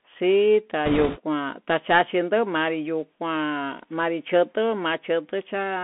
xita yuu kuan tataxiyo manri kuan manri choto manri